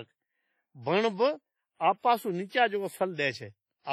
بنڑ بہ آپاں سون نیچا سن ڈی چھی